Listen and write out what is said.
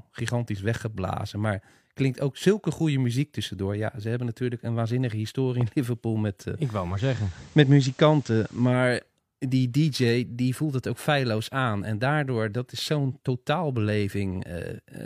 gigantisch weggeblazen. Maar klinkt ook zulke goede muziek tussendoor. Ja, ze hebben natuurlijk een waanzinnige historie in Liverpool met... Eh, Ik wou maar zeggen. Met muzikanten. Maar die DJ die voelt het ook feilloos aan. En daardoor, dat is zo'n totaalbeleving. Uh,